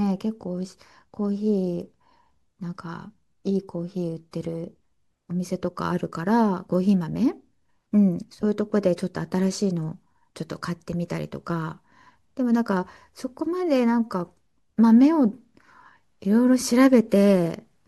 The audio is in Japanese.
ね、結構おいしコーヒー、なんかいいコーヒー売ってるお店とかあるからコーヒー豆、うん、そういうとこでちょっと新しいのちょっと買ってみたりとかでもなんかそこまでなんか豆をいろいろ調べて